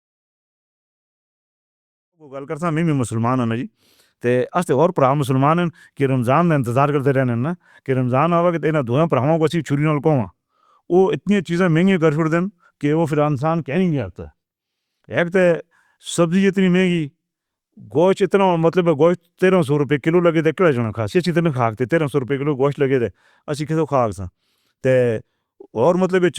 آسام میں وی پہلے سن۔ میں آپ کو گال کردا واں، مسلماناں دے رمضان انتظار کردے رہنا۔ کے رمضان اوہ ایہناں چنگا سی۔ تے مطلب ایہہ